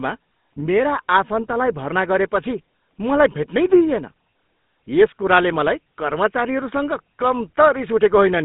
मेरा आफन्तलाई भर्ना गरेपछि मलाई भेट्नै दिइएन। यस कुराले मलाई कर्मचारीहरूसँग कम त रिस उठेको होइन